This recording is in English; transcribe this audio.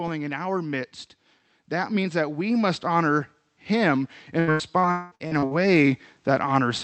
dwelling in our midst, that means that we must honor him and respond in a way that honors Him.